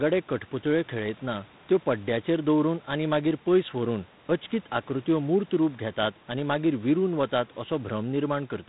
कठपुतळ्यो खेळयतना, त्यो पडद्याचेर दवरून आनी मागीर पयस व्हरून, अचकीत आकृत्यो मूर्त रूप घेतात आनी मागीर विरुन वतात असो भ्रम निर्माण करतात.